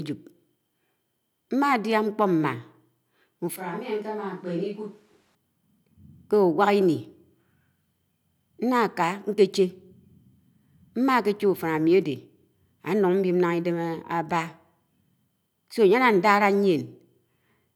óIjo̱p. M̄adiu̱ ñkpo m̄ma̱, úfan ámi ñkema̱ ḱpene Ikud, kè uw̄ak íni, ñna kà nkèché, mm̄a kéche ufañ āmi āde, ānun ñwip ñna Idém ába, ánye